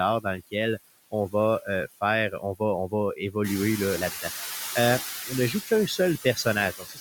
dans lesquels on va euh, faire, on va, on va évoluer là-dedans. Euh, on ne joue qu'un seul personnage. Donc, ça,